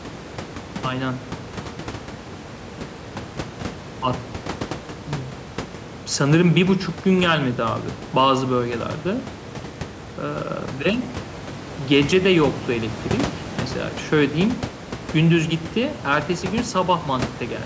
aynen. Hat- Sanırım bir buçuk gün gelmedi abi bazı bölgelerde. Ee, ve Gece de yoktu elektrik. Mesela şöyle diyeyim. Gündüz gitti. Ertesi gün sabah Madrid'e